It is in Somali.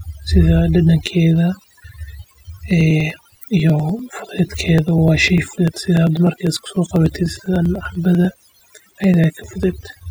dadankeeda iyo fudeedkeeda sida canbada.